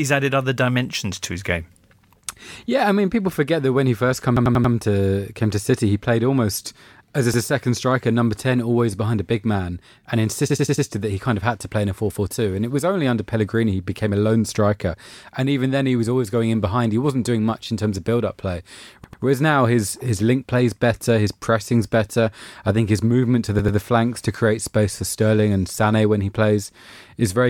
added other dimensions to his game. Yeah, I mean, people forget that when he first come to came to City, he played almost as a second striker, number 10 always behind a big man, and insisted that he kind of had to play in a 4 4 2. And it was only under Pellegrini he became a lone striker. And even then, he was always going in behind. He wasn't doing much in terms of build up play. Whereas now, his, his link plays better, his pressing's better. I think his movement to the flanks to create space for Sterling and Sane when he plays is very